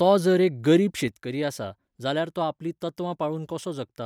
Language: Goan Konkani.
तोच जर एक गरीब शेतकरी आसा, जाल्यार तो आपलीं तत्वां पाळून कसो जगता?